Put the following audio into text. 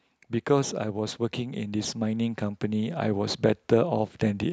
because I was working in this mining company I was better off than the